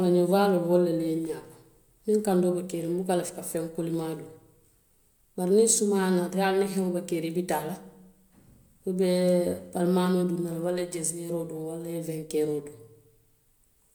loŋ ñiŋ waaloolu wolu le ka n ñaabo niŋ kandoo be keeriŋ, n buka lafi ka feŋ kulimaa duŋ, bari niŋ sumuyaa naata i ye a loŋ niŋ hewoo be keeriŋ i bi taa la, i be palimaanoo duŋ na le, walla i ye jeesiñeeroo duŋ walla i ye wankeeroo duŋ.